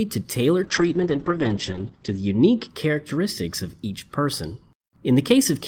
to tailor treatment and prevention to the unique characteristics of each person. In the case of